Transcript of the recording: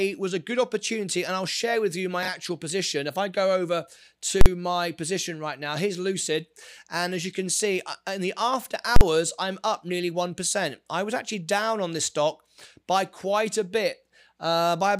was a good opportunity, and I'll share with you my actual position. If I go over to my position right now. Here's Lucid. And as you can see, uh, in the after hours, I'm up nearly 1%. I was actually down on this stock by quite a bit uh, by